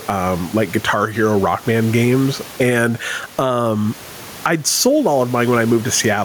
um, like Guitar Hero Rock Band games. And um, I'd sold all of mine when I moved to Seattle.